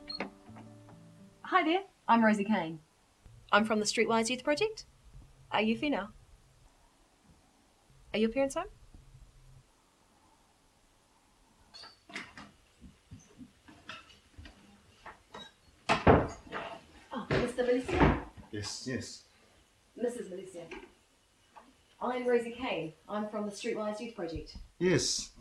Hi there, I'm Rosie Kane. I'm from the Streetwise Youth Project. Are you female? Are your parents home? Melissa? Yes, yes. Mrs. Melissa. I'm Rosie Kane. I'm from the Streetwise Youth Project. Yes,